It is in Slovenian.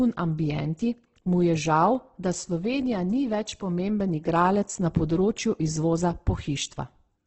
Ambienti, mu je žal, da Slovenija ni več pomemben igralec na področju izvoza pohištva.